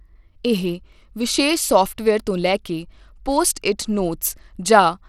ਇਹ ਵਿਸ਼ੇਸ਼ ਸਾਫਟਵੇਅਰ ਤੋਂ ਲੈ ਕੇ ਪੋਸਟ ਇਟ ਨੋਟਸ ਜਾਂ